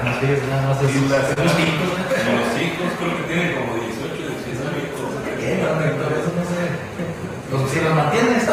armas, tienes nada más es las armas. Los hijos, creo que tienen como 18, 16 años. ¿Qué? No, no sé. Los, si los mantienen, está